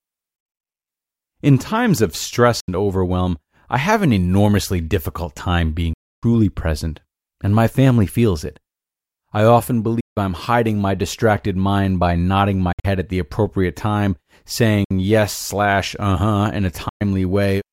In times of stress and overwhelm, I have an enormously difficult time being truly present, and my family feels it. I often believe I'm hiding my distracted mind by nodding my head at the appropriate time, saying yes slash uh huh in a timely way,